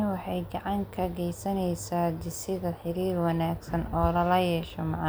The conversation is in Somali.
waxay gacan ka geysaneysaa dhisidda xiriir wanaagsan oo lala yeesho